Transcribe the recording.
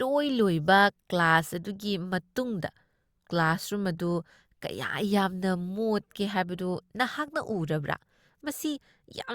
ꯏꯔꯣꯏ ꯂꯣꯏꯕ ꯀ꯭ꯂꯥꯁ ꯑꯗꯨꯒꯤ ꯃꯇꯨꯡꯗ ꯀ꯭ꯂꯥꯁꯔꯨꯝ ꯑꯗꯨ ꯀꯌꯥ ꯌꯥꯝꯅ ꯃꯣꯠꯀꯦ ꯍꯥꯏꯕꯗꯨ ꯅꯍꯥꯛꯅ ꯎꯔꯕ꯭ꯔꯥ? ꯃꯁꯤ